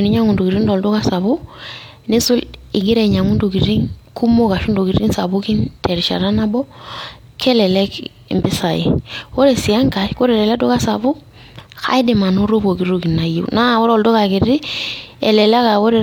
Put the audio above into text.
eninyang'u intokiti tolduka sapuk nisul ing'ira aiyang'u intokiti sapuki terishata nabo kelelek impisai. Ore sii enkai, kore teleduka sapuk, kaidim anoto pooki toki nayeu. Naa ore olduka kiti, elelek naa ore